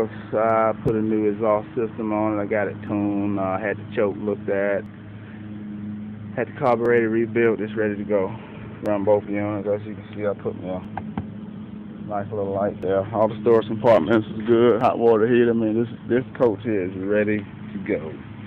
I put a new exhaust system on. it. I got it tuned. I uh, had the choke looked at. Had the carburetor rebuilt. It's ready to go. Run both units. As you can see, I put me nice little light there. All the storage compartments is good. Hot water heater. I mean, this this coach here is ready to go.